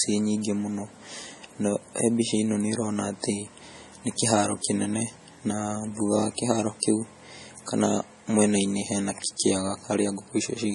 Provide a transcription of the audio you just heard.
ciĩ nyingĩ mũno. Na he mbica ĩno nĩ ũrona atĩ nĩ kĩharo kĩnene na thutha wa kĩharo kĩu, kana mwena-inĩ hena kĩaga harĩa ngũkũ icio